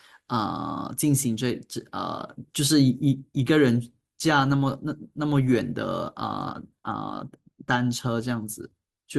啊、呃进行这这呃，就是一一一个人驾那么那那么远的啊啊、单车这样子，